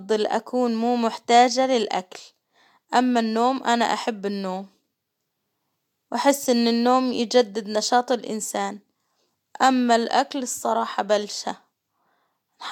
أكون مو محتاجة للأكل، أما النوم أنا أحب النوم، وأحس إن النوم يجدد نشاط الانسان، أما الأكل الصراحة بلشة،